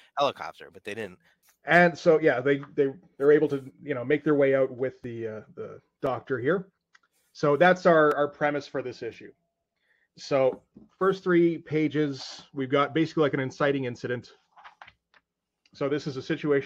helicopter, but they didn't. And so, yeah, they they they're able to you know make their way out with the uh, the doctor here. So that's our our premise for this issue. So first three pages, we've got basically like an inciting incident. So this is a situation